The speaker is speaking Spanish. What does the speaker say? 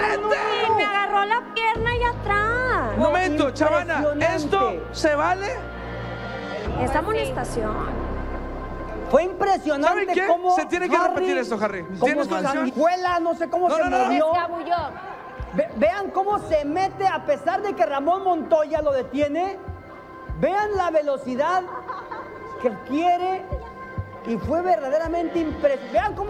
presentes. me agarró la pierna y atrás. Un momento, chavana, ¿esto se vale? Esta amonestación. Fue impresionante ¿Saben qué? cómo Se tiene que repetir esto, Harry. ¿Tienes como sanguijuela, no sé cómo se no, No, vean cómo se mete, a pesar de que Ramón Montoya lo detiene. Vean la velocidad que adquiere y fue verdaderamente impresionante. Vean cómo